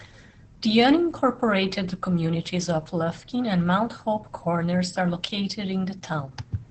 The unincorporated communities of Lufkin and Mount Hope Corners are located in the town.